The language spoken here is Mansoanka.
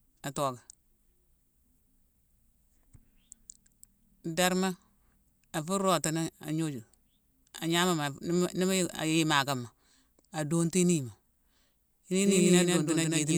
atocké. Darma, afurotini agnojuma, agnamama, nimu-nimu ayeye maakama, aduntu inima; yuni iniyune aduntini, ajétini